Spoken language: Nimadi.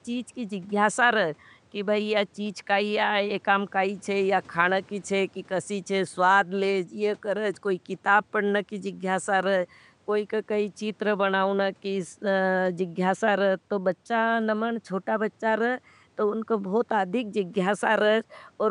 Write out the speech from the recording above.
चीज की जिज्ञासा रथ की बही या चीज काई है। ये काम काई है, या खाना की है, की कसी है, स्वाद ले, ये करेज, कोई किताप पढ़ना की जिज्ञासा रथ, कोई का काई चीटर बनाऊना की जिज्ञासा रथ, तो बच्चा शोटा बच्चा रह। तो उनका बहुत अधिक जिज्ञासा रथ, और